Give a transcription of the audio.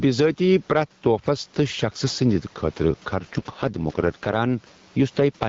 بِذٲتی پرٛٮ۪تھ تحفس تہٕ شخصہٕ سٕنٛدِ خٲطرٕ خرچُک حد مُقرر کران، یُس تۄہہِ